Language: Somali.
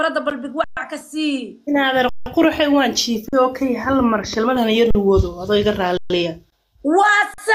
kamarada balbig wac ka sii in adeer waan jiifay oo kay hal mar shalmadana yar huwoodo adoo iga raaliya waa